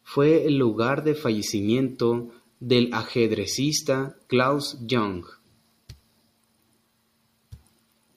Fue el lugar de fallecimiento del ajedrecista Klaus Junge.